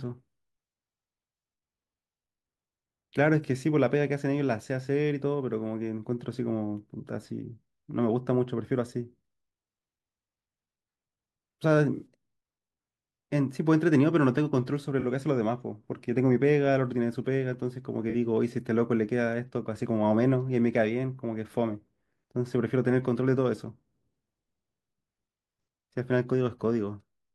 eso. Claro, es que sí, por la pega que hacen ellos la sé hacer y todo, pero como que encuentro así como, puta, así, no me gusta mucho, prefiero así. O sea, En, sí, pues entretenido, pero no tengo control sobre lo que hacen los demás, po, porque yo tengo mi pega, el otro tiene su pega, entonces como que digo, oye, si este loco le queda esto así como más o menos y a mí me queda bien, como que es fome. Entonces prefiero tener control de todo eso. Si al final el código es código.